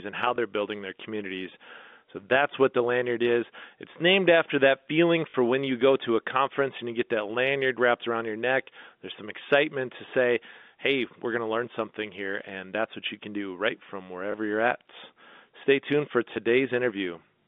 and how they're building their communities so that's what the lanyard is it's named after that feeling for when you go to a conference and you get that lanyard wrapped around your neck there's some excitement to say hey we're going to learn something here and that's what you can do right from wherever you're at stay tuned for today's interview